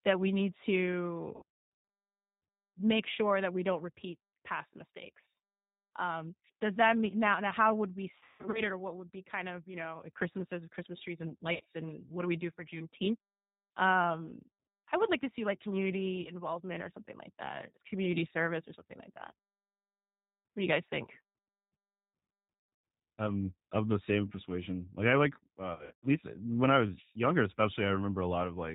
that we need to make sure that we don't repeat past mistakes. Um, does that mean now, now how would we celebrate it or what would be kind of, you know, Christmas, there's Christmas trees and lights and what do we do for Juneteenth? Um, I would like to see like community involvement or something like that, community service or something like that. What do you guys oh. think? I'm um, of the same persuasion. Like I like uh, at least uh, when I was younger, especially I remember a lot of like